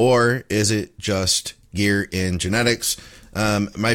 Or is it just gear in genetics? Um, my